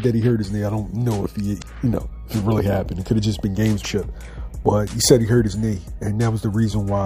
that he hurt his knee. I don't know if he, you know, if it really happened. It could have just been gamesmanship. But he said he hurt his knee, and that was the reason why